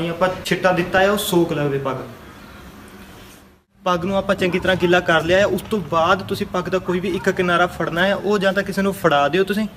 ਆਪਾਂ ਛਿੱਟਾ ਦਿੱਤਾ ਹੈ ਉਹ ਸੋਖ ਲਵੇ ਪੱਗ ਪੱਗ ਨੂੰ ਆਪਾਂ ਚੰਗੀ ਤਰ੍ਹਾਂ ਗਿੱਲਾ ਕਰ ਲਿਆ ਹੈ ਉਸ ਤੋਂ ਬਾਅਦ ਤੁਸੀਂ ਪੱਗ ਦਾ ਕੋਈ ਵੀ ਇੱਕ ਕਿਨਾਰਾ ਫੜਨਾ ਹੈ ਉਹ ਜਾਂ ਤਾਂ ਕਿਸੇ ਨੂੰ ਫੜਾ ਦਿਓ ਤੁਸੀਂ